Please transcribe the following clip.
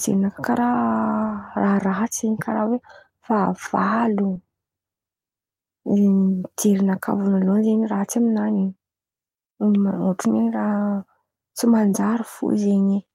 jerinakà raha ratsy zen̈y karàha oe fahavalo, jerinakà vônaloan̈y zen̈y ratsy aminany in̈y, amy ôhatra ny oe raha tsy manjary fo zen̈y,